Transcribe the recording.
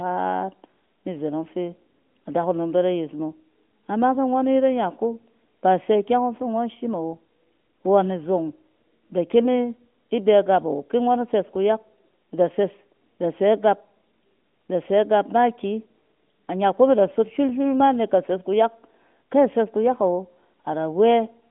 har ni zen ͻng fɛ adakunom bida yes mo. Ama ke ngͻn yet anyako, ba ise kyɛng ͻng fi ngͻn shim awo, won izong, da kyem ibɛ gap awo. Ki ngͻn sɛs kuyak da sɛs, da sɛ gap, da sɛ gap makiyi. Anyako me da sot hywil-hywil ma nek a sɛs kuyak. Ke a sɛs kuyak awo, ada wɛ,